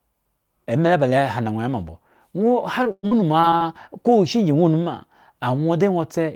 eme la ba lo hana ŋwo awoma mbo, ŋwo numu ko wushi angyin ŋwo numu mah, ŋwo de ŋwo tse